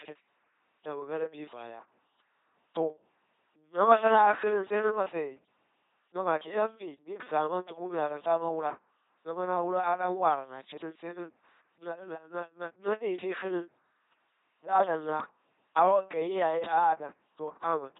a dlam na hour kayi yaye a aɗan to ammadu